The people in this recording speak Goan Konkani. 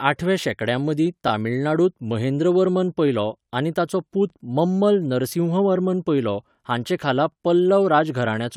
आठव्या शेंकड्यांमदीं तमिळनाडूंत महेंद्रवर्मन पयलो आनी ताचो पूत मम्मल नरसिंहवर्मन पयलो हांचे खाला पल्लव राजघराण्याचो